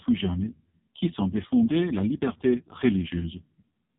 fut jamais, qui semblait fonder la liberté religieuse.